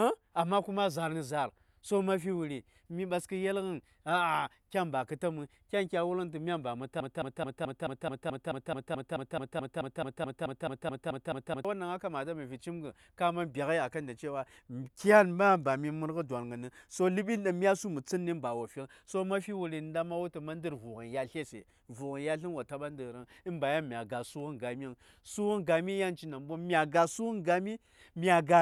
amma kuma za:ar nə za:ar so mafi wuri mi baskə yelgən a’a kyan ba kə ta̱ məng kyan, kya wugəntu myan ba mə La:won ɗaŋa kamata mə fimacimgə, ka man byagəi a kan da cewa myan ma ba murghə dwa:ngənəŋ, so ləɓin ɗan mya su mə tsənnin ba wo fiŋ. So ma fi wuri nda ma wul tuma ndə:r vu:ghən yaslese? Vu:ghən yaslən ba wo taba ndə:rən in ba yan mya ga:su:ghən gami vəŋ. Su:ghən gami yan ci namboŋ. Mya ga: su:ghən gami, mya ga: